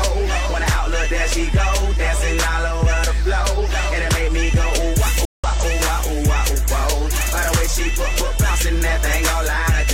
When I outlook, there she go, dancing all over the floor. And it make me go